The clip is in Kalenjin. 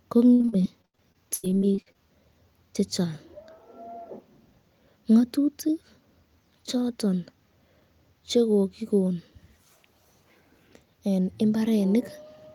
ko ngeme temik chechang, ngatutik choton chekokikon eng imbarenik